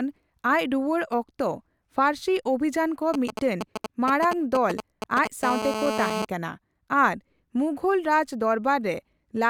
ᱟᱪ ᱨᱩᱭᱟᱹᱲ ᱚᱠᱛᱚ ᱯᱷᱟᱨᱥᱤ ᱚᱵᱷᱤᱡᱟᱛ ᱠᱚ ᱢᱤᱫᱴᱟᱝ ᱢᱟᱲᱟᱝ ᱫᱚᱞ ᱟᱪ ᱥᱟᱸᱣᱛᱮ ᱠᱚ ᱛᱟᱸᱦᱮ ᱠᱟᱱᱟ ᱟᱨ ᱢᱩᱜᱷᱚᱞ ᱨᱟᱡᱽ ᱫᱚᱨᱵᱟᱨ ᱨᱮ